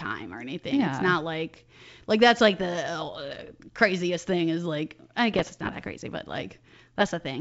time or anything yeah. it's not like like that's like the uh, craziest thing is like i guess it's not that crazy but like that's the thing